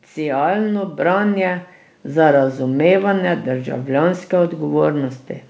branje za razumevanje državljanske odgovornosti.